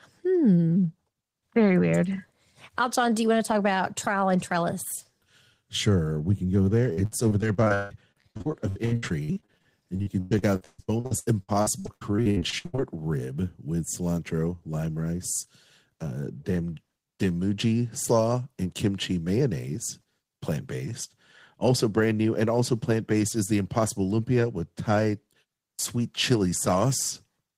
Hmm. Very weird. John, do you want to talk about Trowel and Trellis? Sure, we can go there. It's over there by Port of Entry. And you can check out this boneless, impossible Korean short rib with cilantro, lime rice, uh, dam- damuji slaw, and kimchi mayonnaise, plant based. Also brand new and also plant based is the Impossible Lumpia with Thai sweet chili sauce.